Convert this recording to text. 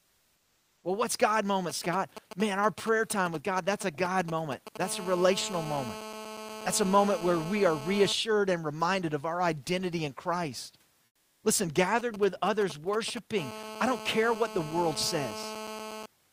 Well, what's God moment, Scott? Man, our prayer time with God, that's a God moment. That's a relational moment. That's a moment where we are reassured and reminded of our identity in Christ. Listen, gathered with others worshiping. I don't care what the world says.